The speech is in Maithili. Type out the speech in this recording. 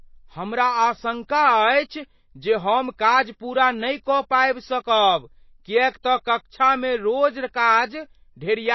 हमरा आशङ्का अछि जे हम काज पूरा नहि कऽ पाबि सकब किएक तँ कक्षामे रोज काज ढेरिआयल